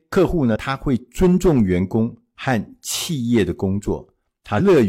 客户呢，他会尊重员工和企业的工作，他乐